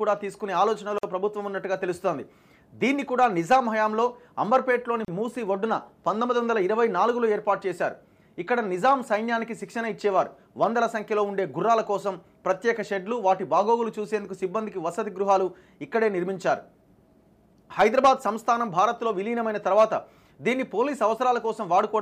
కూడా తీసుకునే ఆలోచనలో ప్రభుత్వం ఉన్నట్టుగా తెలుస్తోంది దీన్ని కూడా నిజాం హయాంలో అంబర్పేట్లోని మూసి ఒడ్డున పంతొమ్మిది వందల ఇరవై నాలుగులో ఏర్పాటు చేశారు ఇక్కడ నిజాం సైన్యానికి శిక్షణ ఇచ్చేవారు వందల సంఖ్యలో ఉండే గుర్రాల కోసం ప్రత్యేక షెడ్లు వాటి బాగోగులు చూసేందుకు సిబ్బందికి వసతి గృహాలు ఇక్కడే నిర్మించారు హైదరాబాద్ సంస్థానం భారత్లో విలీనమైన తర్వాత దీన్ని పోలీస్ అవసరాల కోసం వాడుకోవడం